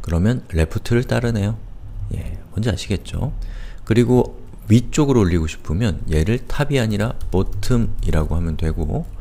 그러면 left를 따르네요. 예, 뭔지 아시겠죠? 그리고 위쪽으로 올리고 싶으면 얘를 탑이 아니라 bottom이라고 하면 되고